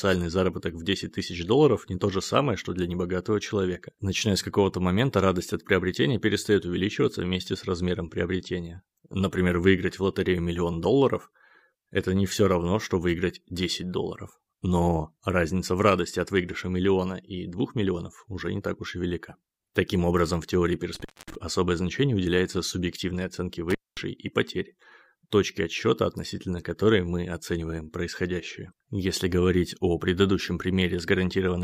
заработок в 10 тысяч долларов не то же самое, что для небогатого человека. Начиная с какого-то момента, радость от приобретения перестает увеличиваться вместе с размером приобретения. Например, выиграть в лотерею миллион долларов – это не все равно, что выиграть 10 долларов. Но разница в радости от выигрыша миллиона и двух миллионов уже не так уж и велика. Таким образом, в теории перспектив особое значение уделяется субъективной оценке выигрышей и потерь, точки отсчета, относительно которой мы оцениваем происходящее. Если говорить о предыдущем примере с гарантированными